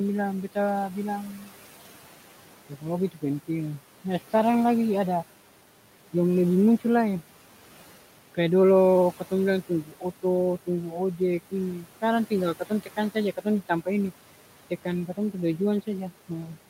bilang beta bilang teknologi tu penting. Nah skarang lagi ada yang lebih muncul lai. Kaya dolo katong bilang tunggu oto, tunggu ojek, ini. Skarang tinggal katong tekan saja katong di tampa ini. Tekan katong pung tujuan saja. Mau